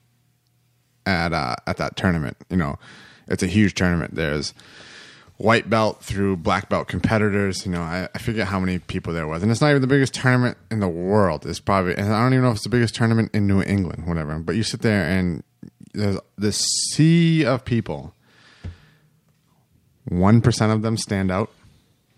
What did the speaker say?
at uh, at that tournament. You know, it's a huge tournament. There's white belt through black belt competitors. You know, I, I forget how many people there was, and it's not even the biggest tournament in the world. It's probably, and I don't even know if it's the biggest tournament in New England, whatever. But you sit there and there's this sea of people. One percent of them stand out.